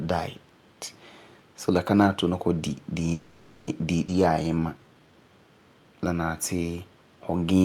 bini. La nari fu